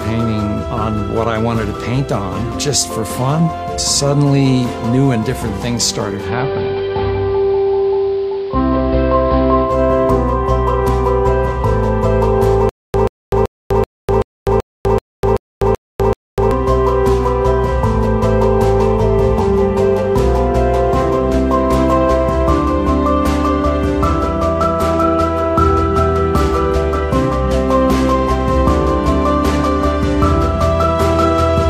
painting on what I wanted to paint on, just for fun, suddenly new and different things started happening.